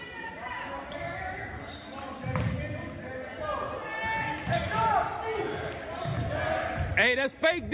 Hey, that's fake